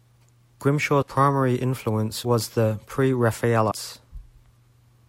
Grimshaw's primary influence was the Pre-Raphaelites.